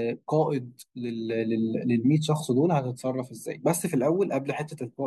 قائد لل لل لل 100 شخص دول هتتصرف ازاي بس في الاول قبل حته القائد